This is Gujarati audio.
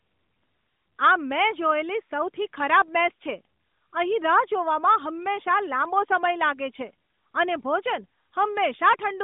આ મેં જોયેલી સૌથી ખરાબ મેસ છે. અહીં રાહ જોવામાં હંમેશાં લાંબો સમય લાગે છે અને ભોજન હંમેશા ઠંડુ